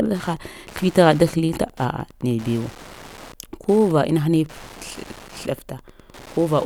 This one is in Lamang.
kəɗa ha sləwitghaɗ da həlita əa naya bewo, ko va inahane so-sləɗafta ko va